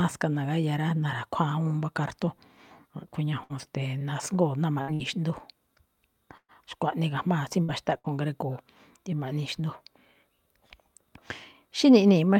náska, nagáya̱ rá, na̱ra̱khuáa awúun mbá kartóon, a̱ꞌkhue̱n ñajuun, ste̱e̱, na̱sngóo̱ ná ma̱ꞌnii̱ xndú. Xkuaꞌnii ga̱jmáa̱ tsí mba̱xtá ꞌkho̱ ngrego̱o̱, rí ma̱ꞌne xndú. Xí niꞌnii̱ má